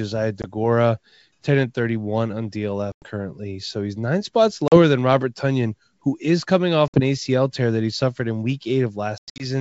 Josiah Deguara, 10 and 31 on DLF currently. So he's nine spots lower than Robert Tonyan, who is coming off ACL tear that he suffered in week eight of last season.